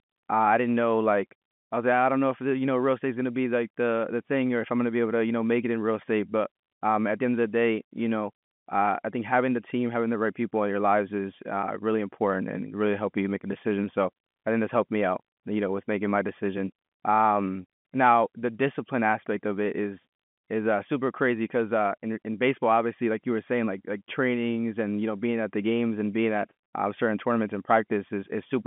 Uh, I didn't know like I was like I don't know if the, you know real estate is gonna be like the the thing or if I'm gonna be able to you know make it in real estate, but um at the end of the day you know uh, I think having the team, having the right people in your lives is uh, really important and really help you make a decision. So I think this helped me out, you know, with making my decision. Um, now the discipline aspect of it is is uh, super crazy because uh, in, in baseball, obviously, like you were saying, like like trainings and you know being at the games and being at uh, certain tournaments and practice is, is super